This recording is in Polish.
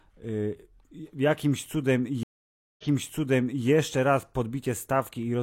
Y, jakimś cudem jeszcze raz podbicie stawki i